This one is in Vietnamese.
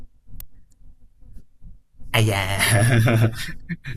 ai da